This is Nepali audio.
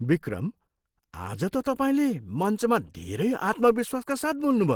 विक्रम! आज त तपाईँले मञ्चमा धेरै आत्मविश्वासका साथ बोल्नुभयो!